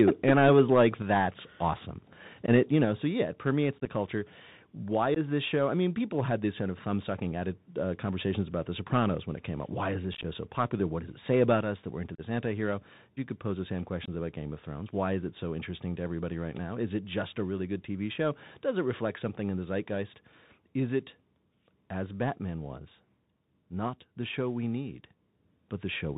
And I was like, that's awesome. And it, you know, so yeah, it permeates the culture why is this show? I mean, people had these kind of thumb sucking added uh, conversations about The Sopranos when it came out. Why is this show so popular? What does it say about us that we're into this anti hero? You could pose the same questions about Game of Thrones. Why is it so interesting to everybody right now? Is it just a really good TV show? Does it reflect something in the zeitgeist? Is it, as Batman was, not the show we need, but the show we